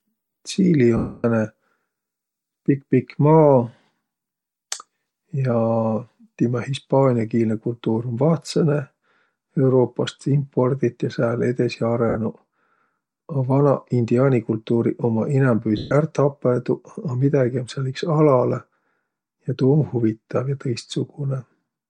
Tsiili um sääne pikk-pikk maa. Ja timä hispaaniakiilne kultuur um vahtsõnõ, Euruupast impordit ja sääl edesi arõnuq. A vanaq indiaani kultuuriq ummaq inämbüisi ärq tapõduq, a midägi um sääl iks alalõ ja tuu um huvitav ja tõistsugunõ.